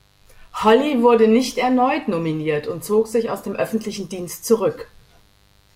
Holley wurde nicht erneut nominiert und zog sich aus dem öffentlichen Dienst zurück.